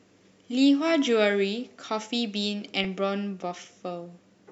Lee Hwa Jewellery Coffee Bean and Braun Buffel